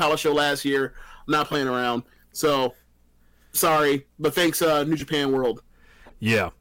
Palace show last year. I'm not playing around. So sorry, but thanks, uh, New Japan World. Yeah.